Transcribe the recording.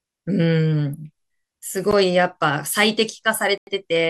うん。すごいやっぱ最適化されて